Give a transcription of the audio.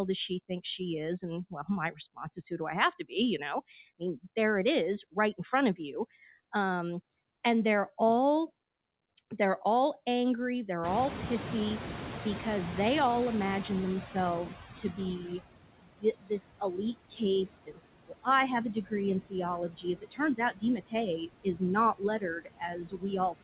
does she think she is? And well, my response is, who do I have to be? You know, I mean, there it is right in front of you. Um, and they're all they're all angry they're all pissy because they all imagine themselves to be th- this elite caste and well i have a degree in theology as it turns out dematteis is not lettered as we all